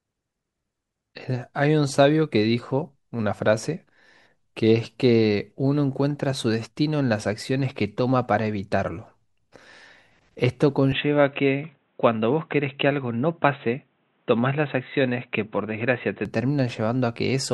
Eh, Hay un sabio que dijo una frase que es que uno encuentra su destino en las acciones que toma para evitarlo. Esto conlleva que cuando vos querés que algo no pase, tomás las acciones que por desgracia te terminan llevando a que eso